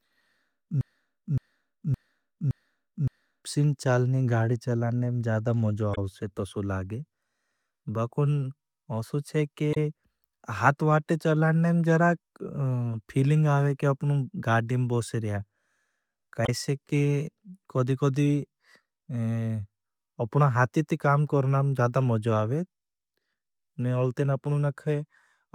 आपसिन चालने, गाड़ी चालने में ज़्यादा मज़व आओसे तोसो लागे। बकुन असो छे के हाथ वाटे चालने में ज़्यादा फीलिंग आओए के आपनु गाड़ी में बोसरिया। कैसे के कदी कदी अपना हाथी ती काम करना में ज़्यादा मज़व आओए। ने अलते न आपनु नखे,